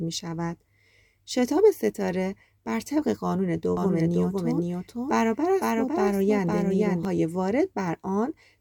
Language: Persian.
می شود. شتاب ستاره بر طبق قانون دوم نیوتون برابر است با برایند نیروهای وارد بر آن